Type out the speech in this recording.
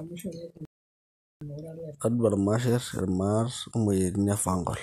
todua ilmasher, maat oo moyiaritin e fungal